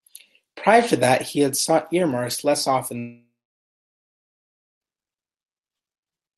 Prior to that he had sought earmarks less often